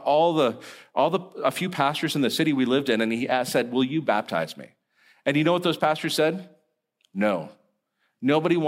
all the, all the, a few pastors in the city we lived in, and he asked, said, Will you baptize me? And you know what those pastors said? No. Nobody